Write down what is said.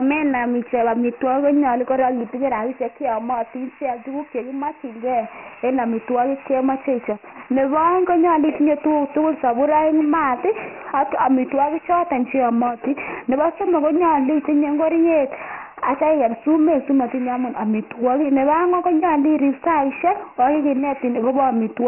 komenam ichob amitwogik koyolu korong itinye rabinik che yomoti sial tuguk che kimokinge en amitwogik che imoche ichob. Nebo oeng ko nyolu itinye tuguk tugul: soburoik, maat, ak amitwogichoto che yomotin. Nebo somok konyolu itinye ngoriet ak itya iger sumek simotiny anyu amitwogik. Nebo ang'wan ko nyolu irib saishek, kiginetin agobo amitwogik